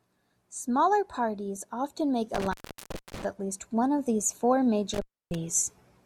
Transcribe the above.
Smaller parties often make at least one of these four major parties.